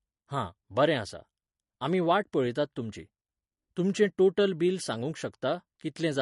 हां, बरें आसा. आमी वाट पळयतात तुमची. तुमचें टोटल बील सांगूंक शकता, कितलें